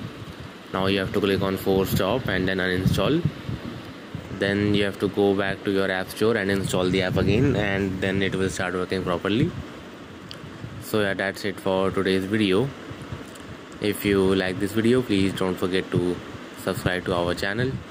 now you have to click on force stop and then uninstall then you have to go back to your app store and install the app again and then it will start working properly so yeah that's it for today's video if you like this video please don't forget to subscribe to our channel